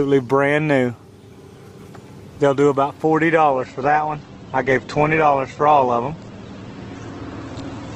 brand new. They'll do about $40 for that one. I gave $20 for all of them.